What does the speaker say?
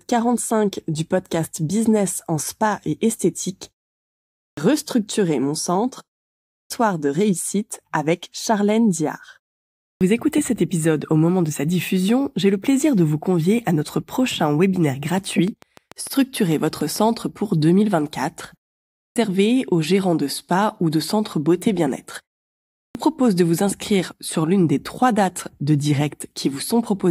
45 du podcast Business en spa et esthétique. restructuré mon centre, Histoire de réussite avec Charlène Diard. vous écoutez cet épisode au moment de sa diffusion, j'ai le plaisir de vous convier à notre prochain webinaire gratuit Structurer votre centre pour 2024, réservé aux gérants de spa ou de centres beauté bien-être propose de vous inscrire sur l'une des trois dates de direct qui vous sont proposées